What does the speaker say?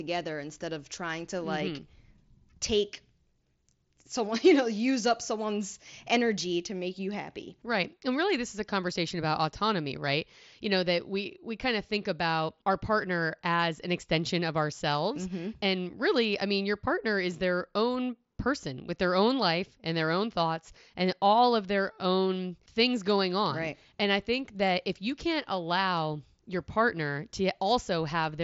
together instead of trying to like mm-hmm. take someone you know use up someone's energy to make you happy right and really this is a conversation about autonomy right you know that we we kind of think about our partner as an extension of ourselves mm-hmm. and really i mean your partner is their own person with their own life and their own thoughts and all of their own things going on right and i think that if you can't allow your partner to also have